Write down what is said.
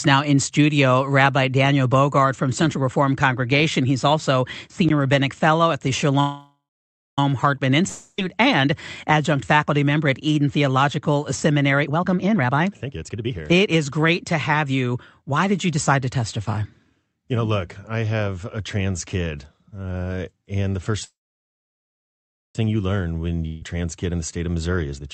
now in studio, Rabbi Daniel Bogard from Central Reform Congregation. He's also Senior Rabbinic Fellow at the Shalom Hartman Institute and Adjunct Faculty Member at Eden Theological Seminary. Welcome in, Rabbi. Thank you. It's good to be here. It is great to have you. Why did you decide to testify? You know, look, I have a trans kid. Uh, and the first thing you learn when trans kid in the state of Missouri is that